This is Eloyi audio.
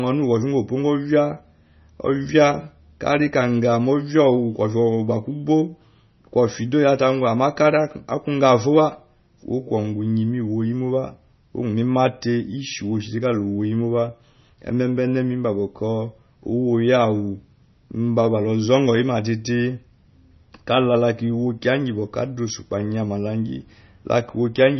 onuwu kofie ngopo ngo ovia kari kanga movia owi kofie gba kogba kofie de oyate akungu ama kari de akungo foba kuwb kungo iye me woyimoba amemba eneneme umba owoyi awu mba ba iozon gouyima tete kala kiwo kiyu ngi ada osukpo nmyy ama langi kalakunkiya ngi